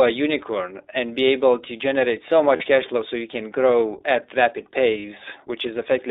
a unicorn and be able to generate so much cash flow so you can grow at rapid pace, which is effectively